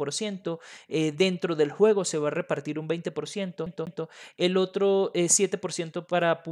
29%, eh, dentro del juego se va a repartir un 20%, el otro 7% eh, para